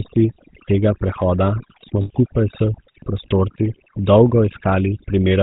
tega prehoda smo skupaj s prostorci dolgo iskali primeren